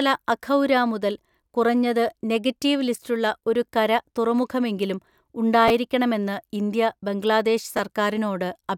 അഖൗരാ മുതൽ കുറഞ്ഞത് നെഗറ്റീവ് ലിസ്റ്റുള്ള ഒരു കര തുറമുഖമെങ്കിലും ഉണ്ടായിരിക്കണമെന്ന് ഇന്ത്യ ബംഗ്ലാദേശ് സർക്കാരിനോട്